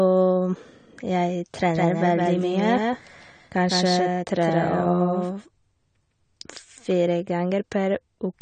Og jeg trener veldig mye, kanskje tre og f fire ganger per